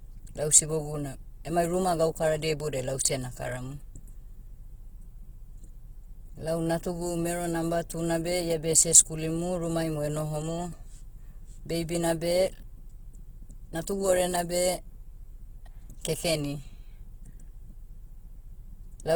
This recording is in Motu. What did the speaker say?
lau sibogu na, emai ruma gaukaradia iboudiai lause nakaramu. Lau natugu mero number tu na iabe seh skulimu rumai mo enohomu. Baby'na beh, natugu orena beh, kekeni. Lau